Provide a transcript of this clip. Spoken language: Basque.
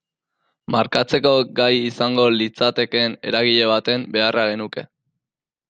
Markatzeko gai izango litzatekeen eragile baten beharra genuke.